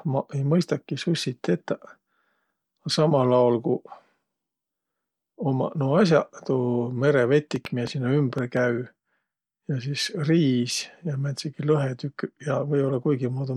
ma ei mõistaki sushit tetäq. Samal aol, ku ummaq nuuq as'aq, tuu merevetik, miä sinnäq ümbre käü, ja sis riis ja määntsegiq lõhetüküq ja või-ollaq kuigimuudu